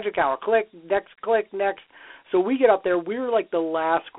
hour. Click, next, click, next. So we get up there. We were like the last